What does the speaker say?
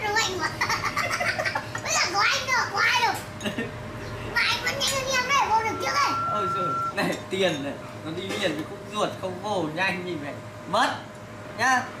được anh mà bây giờ có anh được có ai được mà anh vẫn nhanh hơn em đấy vô được trước đây ôi giời này tiền này nó đi liền thì cũng ruột không vô nhanh như vậy mất nhá